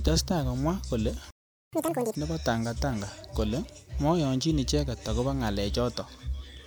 Kitestai komwa kole mitei kundit nebo Tanga Tanga kole mayanchin icheket akobo ngalek chotok.